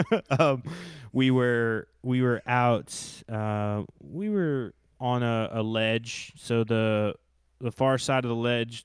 um, we were we were out. Uh, we were on a, a ledge, so the the far side of the ledge,